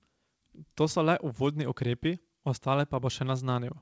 To so le uvodni ukrepi, ostale pa bo še naznanil.